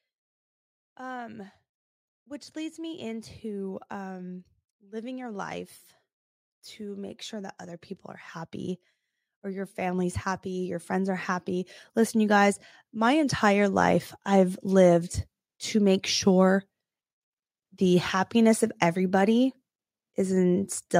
um which leads me into um living your life to make sure that other people are happy or your family's happy, your friends are happy. Listen, you guys, my entire life I've lived to make sure the happiness of everybody is instilled